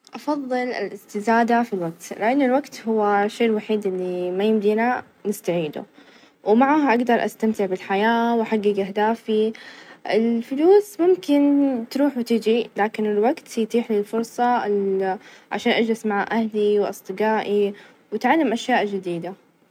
أفظل الاستزادة في الوقت ؛لأن الوقت هو الشي الوحيد اللي ما يمدينا نستعيده ،ومعاها أقدر استمتع بالحياة ،وأحقق أهدافي ،الفلوس ممكن تروح وتجي لكن الوقت يتيح لي الفرصة عشان أجلس مع أهلي، وأصدقائي ،وأتعلم أشياء جديدة.